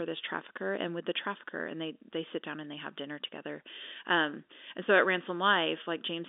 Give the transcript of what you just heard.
this trafficker and with the trafficker and they they sit down and they have dinner together um, and so at ransom life like james